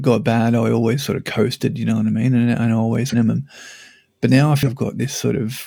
got bad, I always sort of coasted, you know what I mean? And, I always minimum. But now I feel I've got this sort of